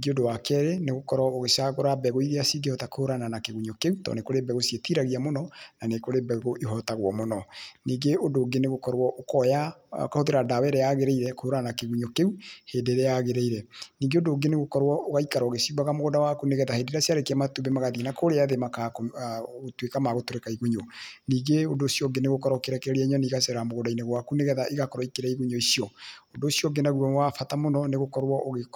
ũndũ wa kerĩ nĩgũkorwo ũgĩcagũra mbegũ iria cingĩhota kũhũrana na kĩgunyo kĩu tondũ nĩ kũri mbegũ ciĩtiragia mũno na nĩ kũrĩ mbegũ cihotagwo mũno. Ningĩ ũndũ ũngĩ nĩ gũkorwo ũkĩhũthĩra ndawa ĩrĩa yagĩrĩire ũkahũrana na kĩgunyo kĩu hĩndĩ ĩrĩa yagĩrĩire, ningĩ ũndũ ũngi nĩgũikaraga ũgĩcimbaga mũgũnda waku nĩgetha hĩndĩ ĩrĩa ciarekia matumbĩ magathie na kũrĩa thĩ makaga gũtũĩka ma gutũrĩka igunyo. Ningĩ ũndũ ũcio ũngĩ nĩ gũkorwo ũkĩrekereria nyoni cigacera mũgũndainĩ waku nĩgetha igakorwo ikĩrĩa igunyo icio. Ũndũ ũciongĩ wa bata muno nĩ gũkorwo